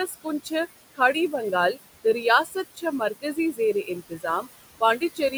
كُن چھے٘ كھاڈی بنگال تہٕ ریاست چھےٚ مركزی زیرِ انتظام پانڈیچری